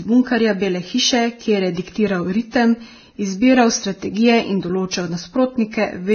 bunkerja Bele hiše, kjer je diktiral ritem, izbiral strategije in določal nasprotnike